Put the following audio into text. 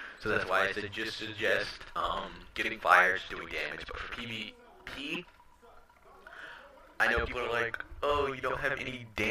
So that's why I said just suggest um, getting fires, doing damage, but for PvP, I know people are like, oh, you don't have any